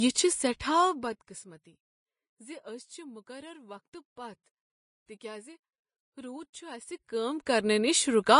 یہ چھےٚ سیٹھاہ بدقسمتی ز أسۍ چھ مقرر وقتہٕ پتھ تکیاز رود چھ اسہ کٲم کرنہٕ نش